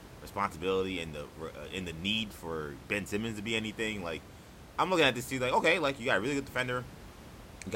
responsibility and the uh, and the need for Ben Simmons to be anything. Like I'm looking at this too, like okay, like you got a really good defender, you